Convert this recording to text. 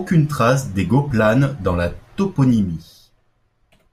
aucune trace des Goplanes dans la toponymie.